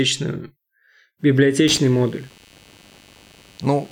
библиотечный, библиотечный модуль. Ну,